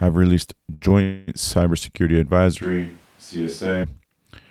have released Joint Cybersecurity Advisory, CSA.